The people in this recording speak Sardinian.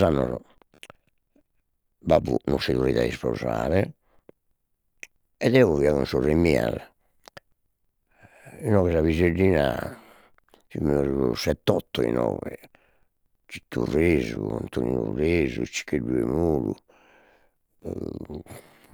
annos, babbu non si torreit a isposare ed eo fia cun sorres mias, inoghe sa piseddina fimus sett'otto inoghe, Citu Fresu, Antoninu Fresu, Ciccheddu 'emuru